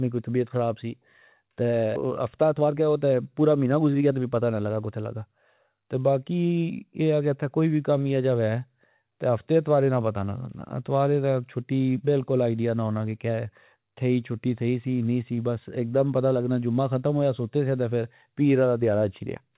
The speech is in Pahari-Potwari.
نی تبیعت خراب سی تہ ہفتہ اتوار تہ او تہ پورا مہینہ گزری گیا تہ می پتا نا لگا کتھہ لگا تہ باقی کوئی وی کم اییہ جا وہ تہ ہفتہ اتوارہ نا نے پتا لگنا ۔اتورے نی چھٹی بلکل آئیڈیا نے ہونا کہ چھٹی تھئی سی نی سی بس اک دم پتا لگنا جمعہ ختم ہویا ستے سیا تہ فر پیر آلا دیاڑا اچھی ریا۔